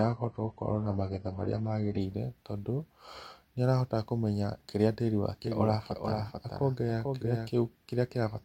nĩarahota gũkorwo na magetha maria magĩrĩire tondũ nĩrahota kũmenya kĩrĩa tĩri wake ũrabatara akongerera kĩrĩa